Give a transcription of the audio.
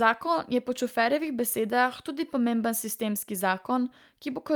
Zakon je po Čuferjevih besedah tudi pomemben sistemski zakon, ki bo